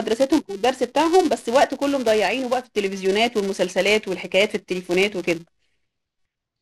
مدرستهم او الدرس بتاعهم بس وقت كله مضيعينه بقى في التلفزيونات والمسلسلات والحكايات في التليفونات وكده